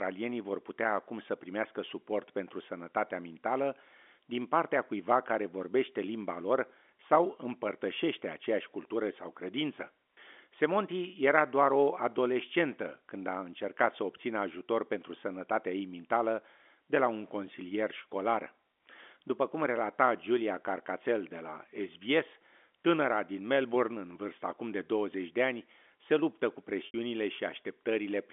australienii vor putea acum să primească suport pentru sănătatea mentală din partea cuiva care vorbește limba lor sau împărtășește aceeași cultură sau credință. Semonti era doar o adolescentă când a încercat să obțină ajutor pentru sănătatea ei mentală de la un consilier școlar. După cum relata Julia Carcațel de la SBS, Tânăra din Melbourne, în vârstă acum de 20 de ani, se luptă cu presiunile și așteptările